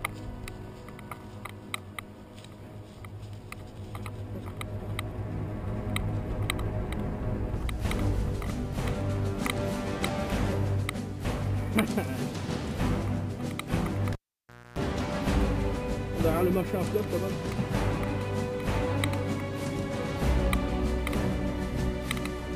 Derrière le marché à flop quand même.